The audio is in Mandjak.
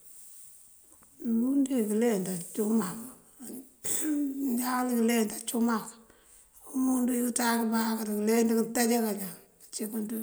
Umúndu wí këleenţ acúum mak, manjakul këleenţ acúum mak, umúndu këţáank këbáakër wí këleenţ ngëëntáaja kañan cí kuŋ ţí